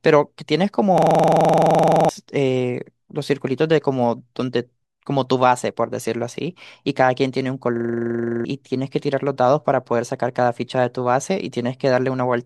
pero que tienes como eh, los circulitos de como donde... como tu base, por decirlo así, y cada quien tiene un color y tienes que tirar los dados para poder sacar cada ficha de tu base y tienes que darle una vuelta